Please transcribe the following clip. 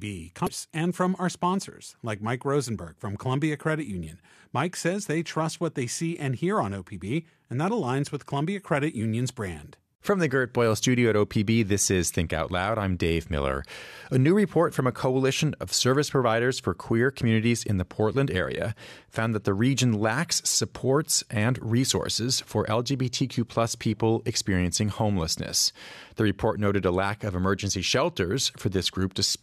OPB comes members and from our sponsors, like Mike Rosenberg from Columbia Credit Union. Mike says they trust what they see and hear on OPB, and that aligns with Columbia Credit Union's brand. From the Gert Boyle studio at OPB, this is Think Out Loud. I'm Dave Miller. A new report from a coalition of service providers for queer communities in the Portland area found that the region lacks supports and resources for LGBTQ plus people experiencing homelessness. The report noted a lack of emergency shelters for this group despite